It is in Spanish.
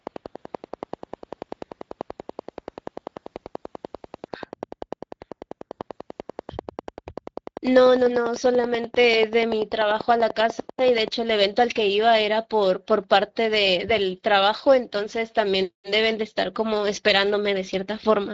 No, no, no, solamente es de mi trabajo a la casa y de hecho el evento al que iba era por, por parte de, del trabajo, entonces también deben de estar como esperándome de cierta forma.